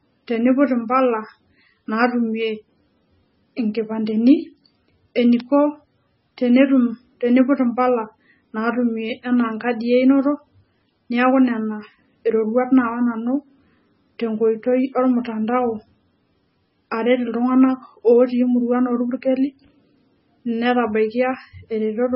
teniput impala natumie inkipandeni eniko tenetum teniput impala natumie enaa inkadii einoto niaku inena iroruat naawa nanu tenkoitoi ormutandao aret otii imuruan orpurkeli netabaikia eretoto